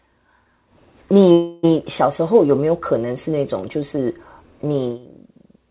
你小时候有没有可能是那种，就是你